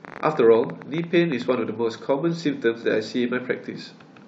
after all knee pain is one of the most common symptoms that I see in my practice